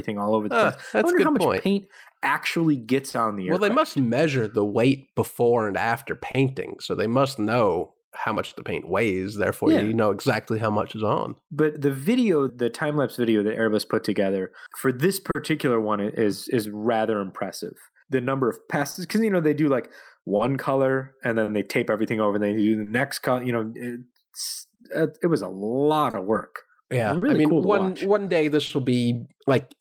everything all over the ah, place. that's I wonder how much point. paint actually gets on the aircraft. Well, they must measure the weight before and after painting, so they must know how much the paint weighs. Therefore, yeah. you know exactly how much is on. But the video, the time lapse video that Airbus put together for this particular one is is rather impressive. The number of passes, because you know they do like one color and then they tape everything over, and they do the next color. You know, uh, it was a lot of work yeah, really I mean, cool one watch. one day this will be like